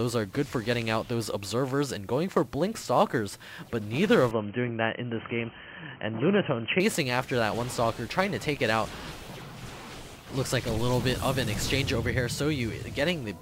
those are good for getting out those observers and going for blink stalkers, but neither of them doing that in this game. And Lunatone chasing after that one stalker, trying to take it out. Looks like a little bit of an exchange over here. Soyu getting the